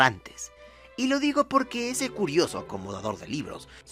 errantes. Y lo digo porque ese curioso acomodador de libros suena